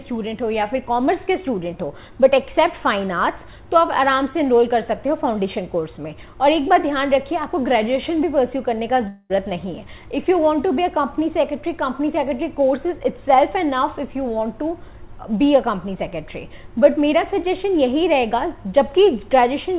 student हो या फिर कॉमर्स के स्टूडेंट हो बट एक्सेप्ट फाइन आर्ट्स तो आप आराम से इनरोल कर सकते हो फाउंडेशन कोर्स में और एक बात ध्यान रखिए आपको ग्रेजुएशन भी परस्यू करने का ज़रूरत नहीं है if you want to be a company secretary company secretary course is itself and if you want to be a company secretary but मेरा सजेशन यही रहेगा जबकि ग्रेजुएशन